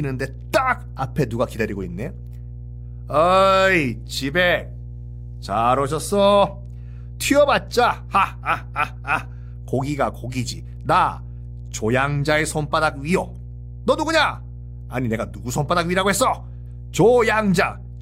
튀는데 딱 앞에 누가 기다리고 있네. 어이 집에 잘 오셨어. 튀어봤자 하하하하 고기가 고기지. 나 조양자의 손바닥 위요. 너 누구냐? 아니 내가 누구 손바닥 위라고 했어? 조양자